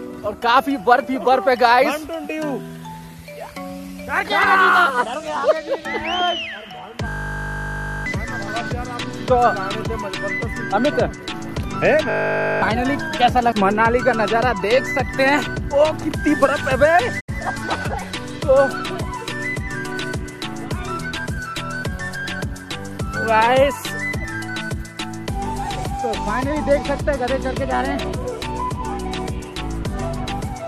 और काफी बर्फ ही बर्फ है गाइस तो अमित फाइनली कैसा लग मनाली का नजारा देख सकते हैं ओ कितनी बर्फ है बे तो गाइस तो फाइनली देख सकते हैं गधे चढ़ के जा रहे हैं